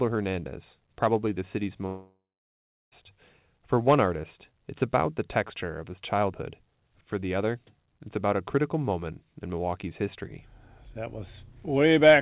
Hernandez, probably the city's For one artist, it's about the texture of his childhood. For the other, it's about a critical moment in Milwaukee's history. That was way back